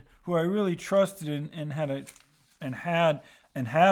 who I really trusted and, and had a and had and have